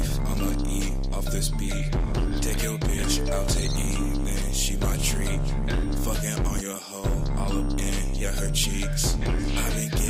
I'ma eat off this beat. Take your bitch out to eat, then she my treat. Fucking on your hoe, all up in, yeah, her cheeks. i been